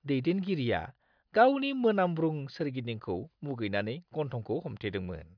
दैदेनगिरिआ गावनि मोनामब्रुं सोरगिदिंखौ मुगैनानै गन्थंखौ हमथेदोंमोन!